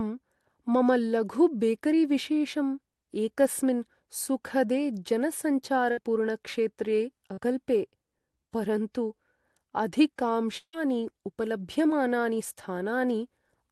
मम लघुबेकरीविशेषं एकस्मिन् सुखदे जनसञ्चारपूर्णक्षेत्रे अकल्पे, परन्तु अधिकांशानि उपलभ्यमानानि स्थानानि